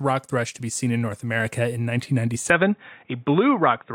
rock thrush to be seen in North America. In 1997, a blue rock